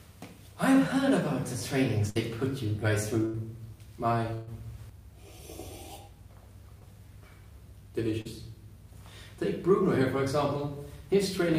I've heard about the trainings they put you guys through. My. Delicious. Take Bruno here, for example. His training